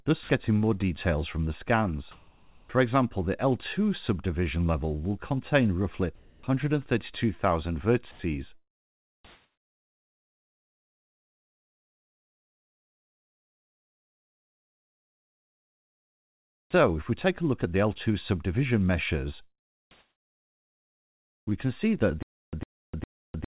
thus getting more details from the scans. For example, the L2 subdivision level will contain roughly 132,000 vertices. So if we take a look at the L2 subdivision meshes, we can see that